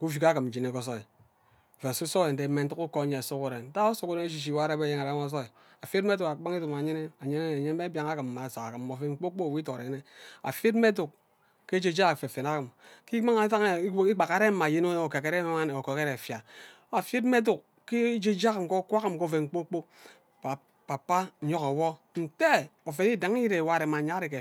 uviki am njinne ke ozoi oven usu uso nwo ndem mme nduk uko enwe nye. Sughuren nta awo sughuren uyeng eshi uyina enyeng uyina ozoi afed eduk agha gha izom anyene anyene gba mbian agim mma asoga agim oven kpor kpok nwo idorime afed mma eduk ke jeje efefe am ikpagara emana ayen ogegere wani ogegere efia afed mma eduk ghe ejejam ke okwa agim gwe oven kpor kpok papa nyogor wo nte oven idangi ire nwo arem anye ari ghe